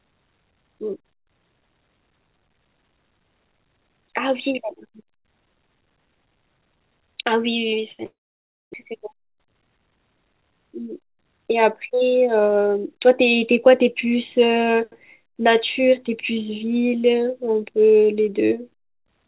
Mm. Ah oui, ah oui, oui, oui, ça a très très bon. Et après, euh, toi, t'es, t'es quoi? T'es plus euh, nature, t'es plus ville, un peu les deux.